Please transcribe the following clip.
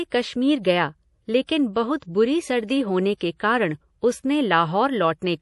कश्मीर गया लेकिन बहुत बुरी सर्दी होने के कारण उसने लाहौर लौटने